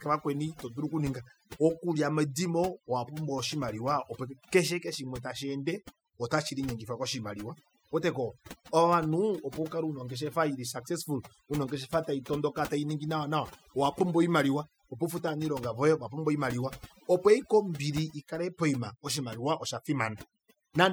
kavakweni ito dulu kuninga okulya medimo owapumbwa oshimaliwa opo aike keshe ashike shimwe tasheende ota shilinyengifwa koshimaliwa ouweteko ovanhu opo ukale una ongeshefa ili successful una ongheshefa taitondoka tainingi nawa nawa owapumbwa oimaliwa opo ufute ovanailonga voye ovapumbwa oimaliwa opo aike ombili ikalepo poima oshimaliwa oshafimana nande